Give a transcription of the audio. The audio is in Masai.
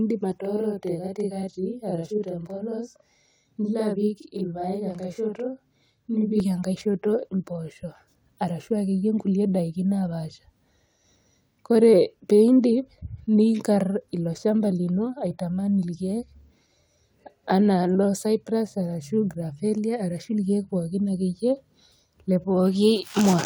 Indim atooro tekatikati ashu tempolos nilo apik irpaek nipik enkae shoto mpoosho arashu akeyie kulie daiki naapasha. Kore pindip , ninkar ilo shamba lino aitaman irkiek anaa noocyprus arashu grapelia arashu irkiek akeyie lepooki mwa.